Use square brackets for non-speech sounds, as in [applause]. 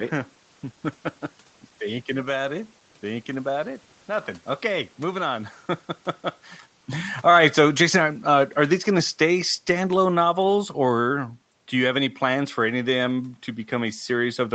right? [laughs] he's thinking about it, thinking about it. Nothing. Okay, moving on. [laughs] [laughs] All right. So, Jason, uh, are these going to stay standalone novels, or do you have any plans for any of them to become a series of